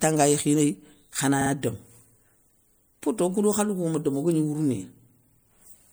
nga yékhinéy, khana domou, pourta okou do khalou kou ma domou oga gni wourouniya,